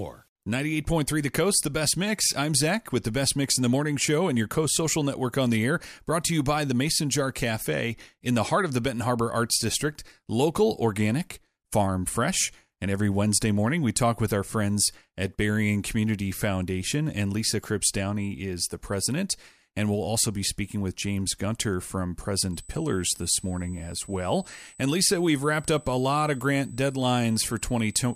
more. 98.3 The Coast, the best mix. I'm Zach with the best mix in the morning show and your Coast Social Network on the air, brought to you by the Mason Jar Cafe in the heart of the Benton Harbor Arts District. Local, organic, farm fresh. And every Wednesday morning, we talk with our friends at Berrien Community Foundation, and Lisa Cripps Downey is the president. And we'll also be speaking with James Gunter from Present Pillars this morning as well. And Lisa, we've wrapped up a lot of grant deadlines for